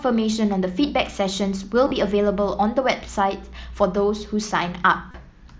information on the feedback sessions will be available on the website for those who sign up